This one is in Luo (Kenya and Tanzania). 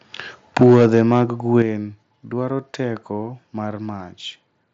Puothe mag gwen dwaro teko mar mach.